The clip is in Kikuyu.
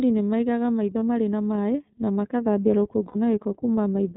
nĩ maigaga maitho marĩ na maĩ, na makathambia rũkũngũ na gĩko kuuma